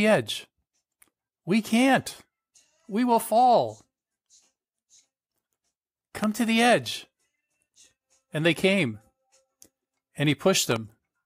edge. We can't. We will fall. Come to the edge. And they came. And he pushed them.